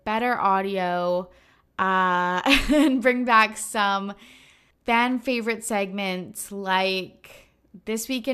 better audio uh, and bring back some fan favorite segments like This Week